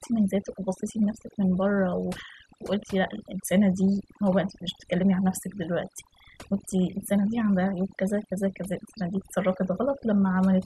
من ذاتك وبصيتي لنفسك من بره و... وقلتي لا الانسانه دي هو بقى انت مش بتتكلمي عن نفسك دلوقتي قلتي الانسانه دي عندها عيوب كذا كذا كذا الانسانه دي اتصرفت غلط لما عملت